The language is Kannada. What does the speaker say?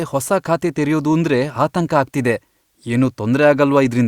ಹೊಸ ಖಾತೆ ತೆರೆಯೋದೂಂದ್ರೆ ಆತಂಕ ಆಗ್ತಿದೆ. ಏನೂ ತೊಂದ್ರೆ ಆಗಲ್ವಾ ಇದ್ರಿಂದ?